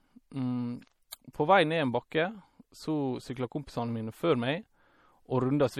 På vei ned en bakke så sykla kompisene mine før meg, og runda